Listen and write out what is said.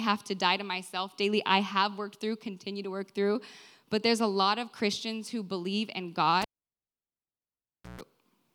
have to die to myself daily. I have worked through, continue to work through. But there's a lot of Christians who believe in God,